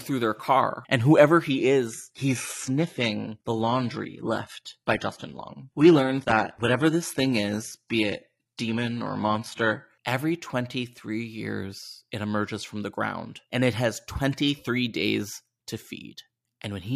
through their car, and whoever he is, he's sniffing the laundry left by Justin Long. We learned that whatever this thing is, be it demon or monster, every 23 years it emerges from the ground and it has 23 days to feed. And when he